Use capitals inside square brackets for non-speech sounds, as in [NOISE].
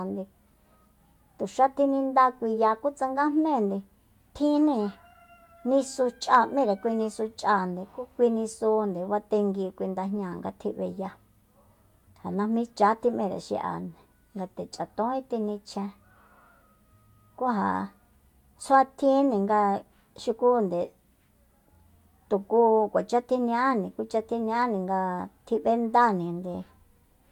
tuxá kinindá kui ya ku tsa jménde tjinjni [NOISE] nisuch'áa m'íre kui nisu ch'áa ku kui nisu batenguire kui ndajñáa nga tjib'eya ja najmí cha tjim'íre xi'a ngat'a ch'atónji tjinichjen ku ja tsjuatjinde nga xukúnde tuku kuacha tjiña'ánde kuacha tjiña'ánde nga tjib'endajninde